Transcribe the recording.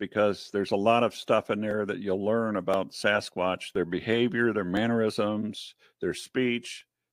because there's a lot of stuff in there that you'll learn about Sasquatch, their behavior, their mannerisms, their speech,